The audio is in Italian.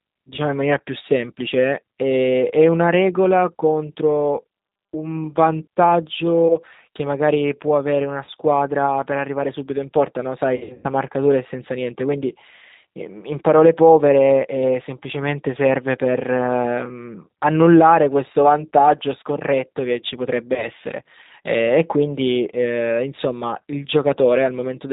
diciamo in maniera più semplice, è, è una regola contro un vantaggio che magari può avere una squadra per arrivare subito in porta, no? Sai, senza marcature e senza niente. Quindi, ehm, in parole povere, eh, semplicemente serve per ehm, annullare questo vantaggio scorretto che ci potrebbe essere. Eh, e quindi, eh, insomma, il giocatore al momento